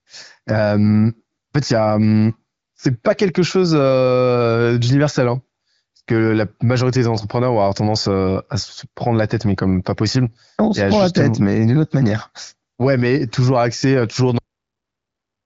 en fait, il y a hum, c'est pas quelque chose d'universel. Hein, que la majorité des entrepreneurs vont avoir tendance à se prendre la tête, mais comme pas possible. On se prend la tête, mais d'une autre manière. Ouais, mais toujours axé, euh, toujours dans